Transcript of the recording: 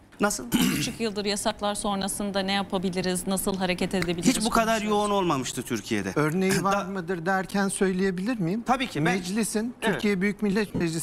Nasıl? 3 yıldır yasaklar sonrasında ne yapabiliriz, nasıl hareket edebiliriz? Hiç bu kadar yoğun olmamıştı Türkiye'de. Örneği var da... mıdır derken söyleyebilir miyim? Tabii ki. Ben... Meclisin, evet. Türkiye Büyük Millet Meclisi'nin